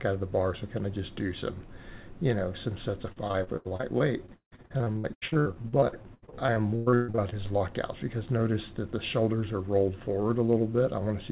out of the bar, so can I just do some, you know, some sets of five with light weight? And I'm like, sure, but I am worried about his lockouts because notice that the shoulders are rolled forward a little bit. I want to see